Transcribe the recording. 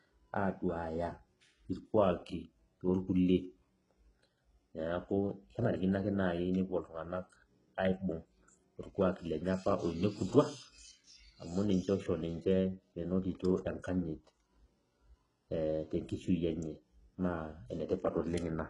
aaduaya irkuaki loorkulie, neeku kenarikino ake naai nepuo iltunganak aibung orkuak lenye apa oineputua amu ninye oisho niche meinoto enkanyit eh tenkishui enye naa enetipat oleng' ina.